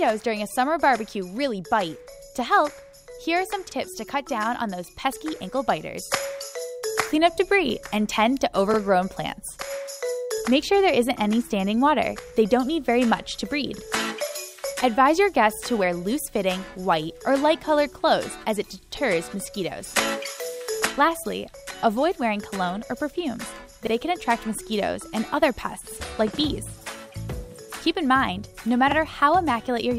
during a summer barbecue really bite. To help, here are some tips to cut down on those pesky ankle biters. Clean up debris and tend to overgrown plants. Make sure there isn't any standing water. They don't need very much to breed. Advise your guests to wear loose fitting, white, or light colored clothes as it deters mosquitoes. Lastly, avoid wearing cologne or perfumes. They can attract mosquitoes and other pests like bees. Keep in mind, no matter how immaculate your